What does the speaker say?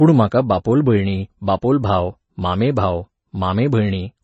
पूण म्हाका बापोल भयणी, बापोल भाव, मामे भाव, मामे भयणी,